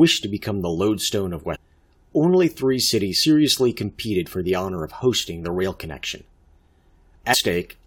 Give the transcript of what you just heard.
wished to become the lodestone of Western only three cities seriously competed for the honor of hosting the rail connection. At stake